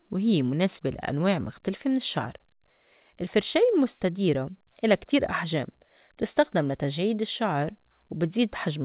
وهيّ مُناسبة لأنواع مِختلفة من الشّعر. الفرشاية المُستديرة إلا كتير أحجام بتُستخدم لتجعيد الشّعر وبتزيد حجم